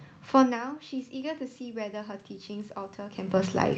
for now she is eager to see whether her teachings alter campus life